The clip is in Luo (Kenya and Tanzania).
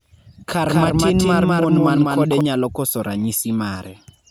kan matin mar mon man kode nyalo koso ranyisi mare